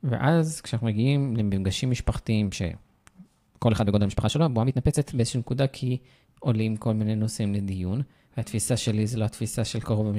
ואז כשאנחנו מגיעים למפגשים משפחתיים שכל אחד בגודל המשפחה שלו, הבועה מתנפצת באיזושהי נקודה כי עולים כל מיני נושאים לדיון, התפיסה שלי זה לא התפיסה של קרוב